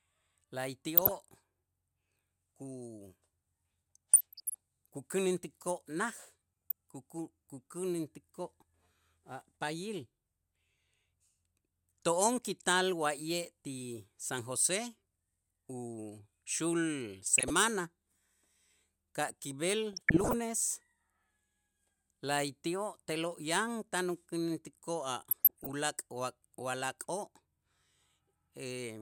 la'ayti'oo' ku- kukänäntikoo' naj ku- kukänäntikoo' a' paayil, to'on kital wa'ye' ti San José uxul semana ka' kib'el lunes la'ayti'oo' te'lo' yan tan ukänäntikoo' a' ulaak walak'oo'